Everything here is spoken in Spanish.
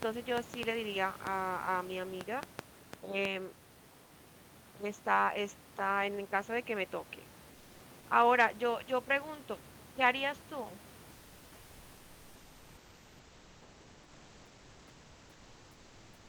Entonces yo sí le diría a, a mi amiga. em, Está, está en el caso de que me toque. Ahora, yo, yo pregunto, ¿qué harías tú?